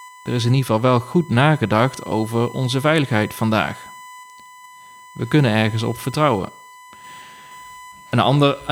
Er is in ieder geval wel goed nagedacht over onze veiligheid vandaag. We kunnen ergens op vertrouwen. Een ander,